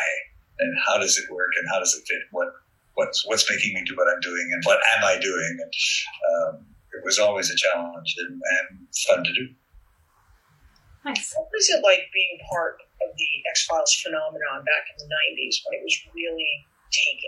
and how does it work and how does it fit what what's what's making me do what I'm doing and what am I doing and um, it was always a challenge and, and fun to do. Nice. What was it like being part of the X Files phenomenon back in the '90s when it was really taking